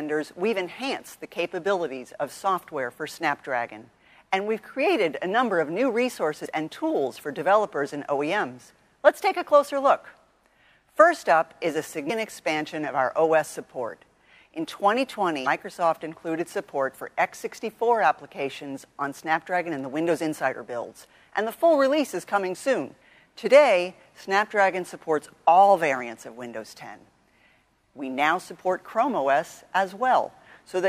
vendors, we've enhanced the capabilities of software for Snapdragon, and we've created a number of new resources and tools for developers and OEMs. Let's take a closer look. First up is a significant expansion of our OS support. In 2020, Microsoft included support for x64 applications on Snapdragon and the Windows Insider builds, and the full release is coming soon. Today, Snapdragon supports all variants of Windows 10. We now support Chrome OS as well, so that